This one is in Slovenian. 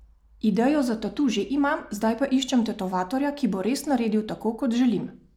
Idejo za tatu že imam, zdaj pa iščem tetovatorja, ki bo res naredil tako, kot želim.